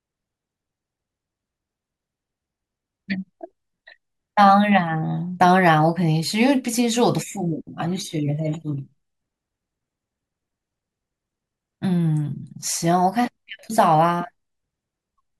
当然，当然，我肯定是因为毕竟是我的父母嘛，就血缘在这里。嗯，行，我看也不早啦。